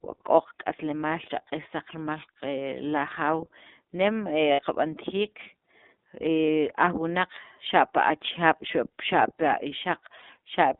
wa k'o qak'aslemaal cha q'iij saq rimal li ajaaw nem qab'antajiik aj wunaq xapa' achejaab' xapa' ixaq xa'pa